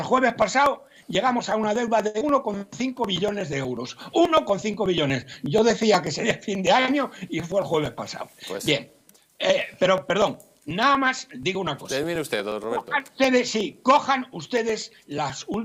jueves pasado, llegamos a una deuda de 1,5 billones de euros. 1,5 billones. Yo decía que sería fin de año y fue el jueves pasado. Pues Bien, eh, pero perdón, nada más digo una cosa. Termine usted, don Roberto. Cojan ustedes, sí, cojan ustedes las últimas